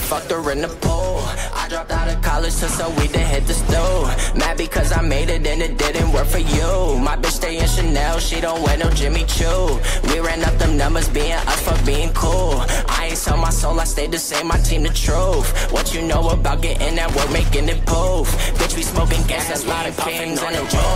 fucked her in the pool. I dropped out of college to so we to hit the stool. Mad because I made it and it didn't work for you. My bitch stay in Chanel, she don't wear no Jimmy Choo. We ran up them numbers, being us for being cool. Tell ain't sell my soul, I stay the same, my team the truth What you know about getting that work, making it poof Bitch, we smoking gas, that's why they puffing in the room